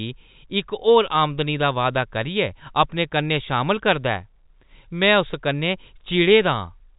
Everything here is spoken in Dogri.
गी इक होर आमदनी दा वायदा करियै अपने कन्नै शामल करदा ऐ, में उस कन्नै चिड़े दा आं।